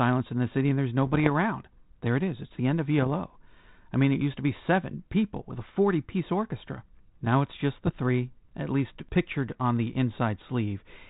silence in the city and there's nobody around. There it is. It's the end of ELO. I mean, it used to be seven people with a 40 piece orchestra. Now it's just the three, at least pictured on the inside sleeve,